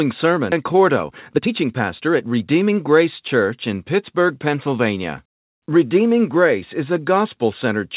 sermon Tancordo, the teaching pastor at Redeeming Grace Church in Pittsburgh, Pennsylvania. Redeeming Grace is a gospel centered